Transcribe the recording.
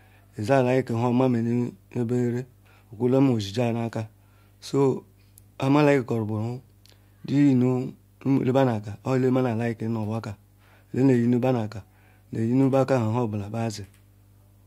ha ihu ihuoma bia nu yekam. Chorsi ihuoma menunyebere, so nhe me ukiyam bu yenu ele madu aka yabu ele maa na aliki bu moli ne yenu nde badu aka, eye nu baa aka hunu obulam buadi